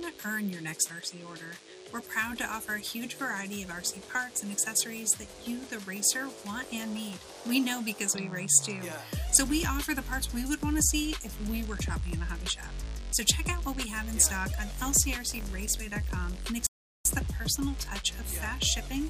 to earn your next RC order. We're proud to offer a huge variety of RC parts and accessories that you, the racer, want and need. We know because we race too. Yeah. So we offer the parts we would want to see if we were shopping in a hobby shop. So check out what we have in yeah. stock on lcrcraceway.com and experience the personal touch of yeah. fast shipping